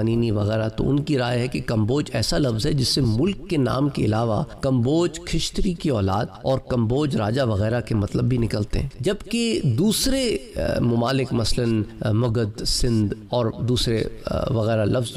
پانینی وغیرہ تو ان کی رائے ہے کہ کمبوج ایسا لفظ ہے جس سے ملک کے نام کے علاوہ کمبوج کھشتری کی اولاد اور کمبوج راجہ وغیرہ کے مطلب بھی نکلتے ہیں جبکہ دوسرے ممالک مثلا مگد سندھ اور دوسرے وغیرہ لفظ